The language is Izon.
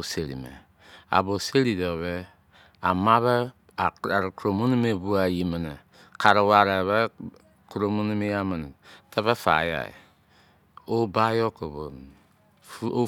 seri me. Abo seri do me ama me a claro clo ebi e yeme ne kara ware me koro mu mian mu mene tebe fayan e oba yo kobo, o